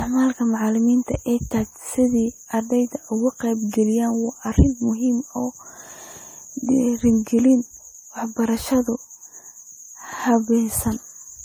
Isticmaalka macallimiinta EdTech si ay ardayda uga qayb galiyaan waa arrin muhiim ah oo dhiirigelinaysa waxbarashada habaysan.